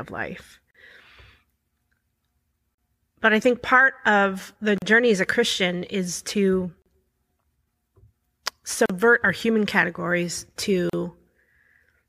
of life. But I think part of the journey as a Christian is to subvert our human categories to